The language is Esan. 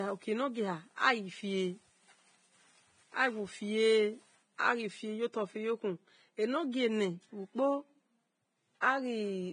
uki nor gie heu aghifie awofie enogie ne bhu kko oghi